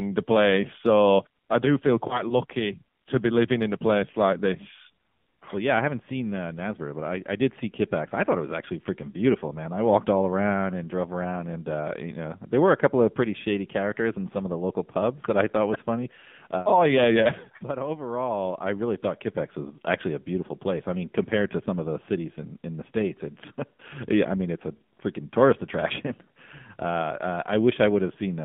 the place, so I do feel quite lucky to be living in a place like this. Well, yeah, I haven't seen uh, but I, I did see Kippax. I thought it was actually freaking beautiful, man. I walked all around and drove around, and uh, you know, there were a couple of pretty shady characters in some of the local pubs that I thought was funny. Uh, oh yeah, yeah. But overall, I really thought Kippax was actually a beautiful place. I mean, compared to some of the cities in in the states, it's yeah, I mean, it's a freaking tourist attraction. Uh, uh, I wish I would have seen